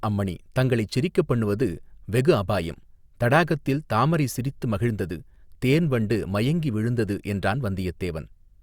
அம்மணி தங்களைச் சிரிக்கப் பண்ணுவது வெகு அபாயம் தடாகத்தில் தாமரை சிரித்து மகிழ்ந்தது தேன் வண்டு மயங்கி விழுந்தது என்றான் வந்தியத்தேவன்.